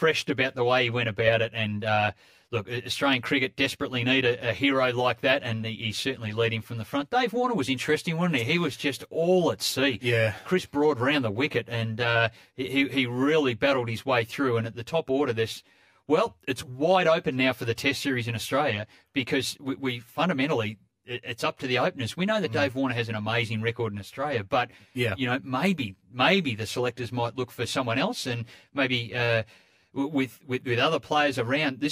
refreshed about the way he went about it, and. Uh, look, Australian cricket desperately need a, a hero like that, and he, he, certainly led him from the front. Dave Warner was interesting, wasn't he? He was just all at sea. Yeah. Chris Broad round the wicket, and uh, he he really battled his way through. And at the top order, this. Well, it's wide open now for the Test series in Australia because we, we fundamentally it's up to the openers. We know that mm. Dave Warner has an amazing record in Australia, but yeah. you know maybe maybe the selectors might look for someone else, and maybe uh, with, with, with other players around, this